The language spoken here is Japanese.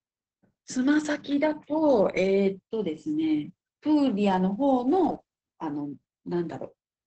つま先だと、えーっとですね、プーリアの方の、あの、なんだろう、